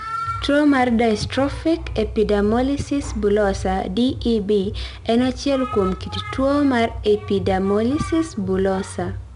Tuo mar Dystrophic epidermolysis bullosa (DEB) en achiel kuom kit tuo mar epidermolysis bullosa.